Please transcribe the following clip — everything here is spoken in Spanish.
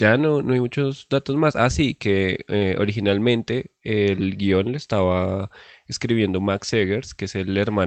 ya no, hay muchos datos más. Ah, sí, que eh, originalmente el guión lo estaba escribiendo Max Eggers, que es el hermano